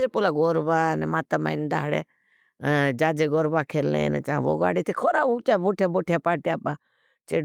पुला गॉर्बा, माता मैं दाधे, जाज़े गॉर्बा खेल लें, जाँ भोगाड़े, ती खोरा उठ्या बुठ्या, बुठ्या पाठ्या पाठ्या, ती